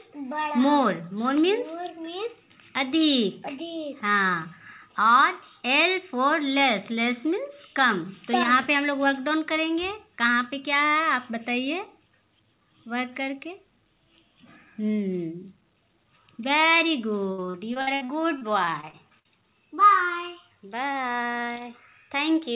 मोर more means अधिक अधिक हाँ और L for less less means कम तो यहाँ पे हम लोग वर्क डाउन करेंगे कहाँ पे क्या है आप बताइए वर्क करके very good you are a good boy bye bye thank